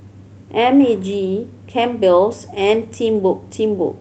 M A G Campbell's and Timbuk Timbuk